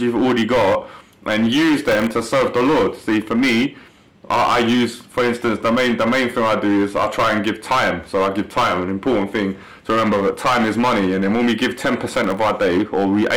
you've already got and use them to serve the Lord. See, for me, I, I use, for instance, the main, the main thing I do is I try and give time. So I give time, an important thing to remember that time is money. And then when we give 10% of our day, or we